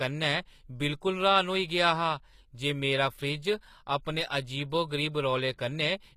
कन्नै बिल्कुल र्‌हान होई गेआ हा जे मेरा फ्रिज अपने अजीबो-गरीब रौले कन्नै